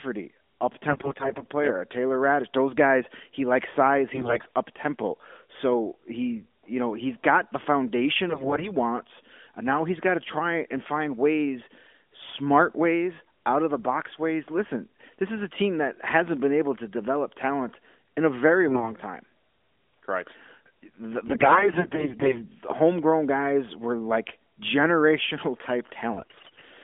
Lafferty, up tempo type of player, yep. a Taylor Raddysh. Those guys, he likes size, he likes up tempo. So he, you know, he's got the foundation of what he wants. And now he's got to try and find ways, smart ways, out of the box ways. Listen, this is a team that hasn't been able to develop talent in a very long time. Correct. The, the guys that they've they've homegrown guys were like generational type talents.